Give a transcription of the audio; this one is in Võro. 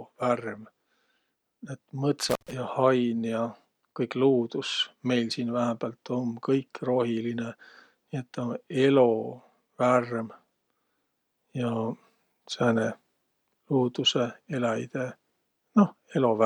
värm. Mõtsaq ja haina ja kõik luudus meil siin vähämbält um kõik rohilinõ. Nii et taa om elo värm ja sääne luudusõ, eläjide, noh elo